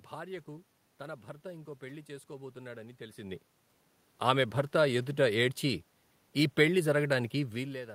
భార్యకు, తన భర్త ఇంకో పెళ్ళి చేసుకోబోతున్నాడని తెలిసింది. ఆమె భర్త ఎదుట ఏడ్చీ, ఈ పెళ్ళి జరగటానికి వీల్లేదన్నది.